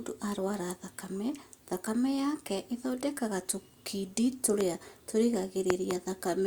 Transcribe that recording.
mũndũ araura thakame, thakame yaku ĩthondekaga tũkindi tũrĩa tũrigagĩrĩria thakame